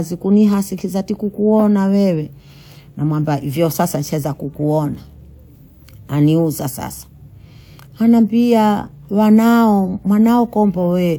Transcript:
kunihasi kiza ti kukuona wewe, namwamba hivyo sasa nshaaza kukuona, aniuza sasa, anambia wanao mwanao komboe